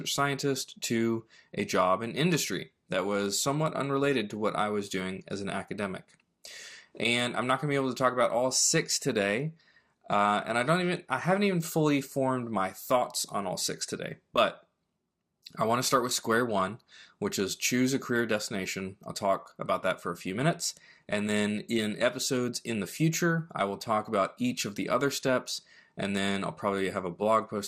scientist to a job in industry that was somewhat unrelated to what I was doing as an academic. And I'm not going to be able to talk about all six today. Uh, and I don't even I haven't even fully formed my thoughts on all six today, but I want to start with square one, which is choose a career destination. I'll talk about that for a few minutes. And then in episodes in the future, I will talk about each of the other steps. And then I'll probably have a blog post